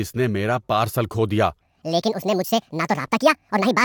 نے میرا پارسل کھو دیا لیکن اس نے مجھ سے نہ تو رابطہ کیا اور نہ ہی بات